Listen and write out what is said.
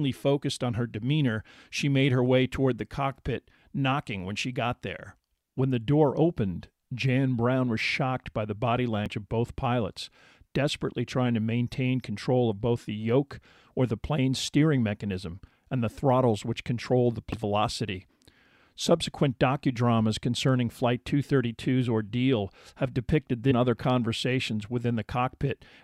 focused on her demeanor, she made her way toward the cockpit, knocking when she got there. When the door opened, Jan Brown was shocked by the body language of both pilots, desperately trying to maintain control of both the yoke or the plane's steering mechanism and the throttles which controlled the plane's velocity. Subsequent docudramas concerning Flight 232's ordeal have depicted this and other conversations within the cockpit